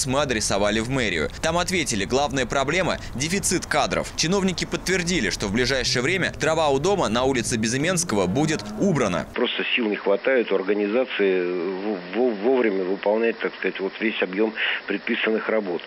мы адресовали в мэрию. Там ответили, главная проблема – дефицит кадров. Чиновники подтвердили, что в ближайшее время трава у дома на улице Безыменского будет убрана. Просто сил не хватает у организации вовремя выполнять, так сказать, вот весь объем предписанных работ.